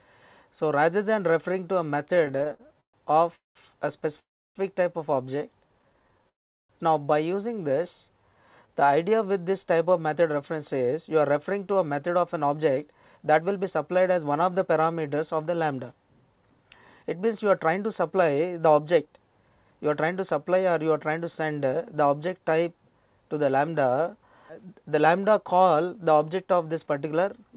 so rather than referring to a method of a specific type of object now by using this the idea with this type of method reference is you are referring to a method of an object that will be supplied as one of the parameters of the lambda. It means you are trying to supply the object, you are trying to supply or you are trying to send the object type to the lambda, the lambda call the object of this particular